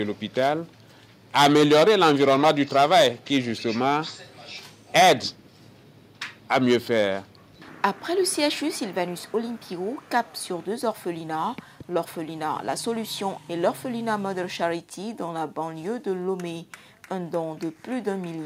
l'hôpital, améliorer l'environnement du travail qui justement aide à mieux faire après le CHU Sylvanus Olympio, cap sur deux orphelinats, l'orphelinat La Solution et l'orphelinat Mother Charity dans la banlieue de Lomé. Un don de plus d'un million